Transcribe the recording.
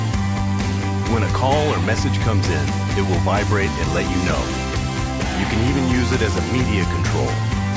When a call or message comes in, it will vibrate and let you know. You can even use it as a media control.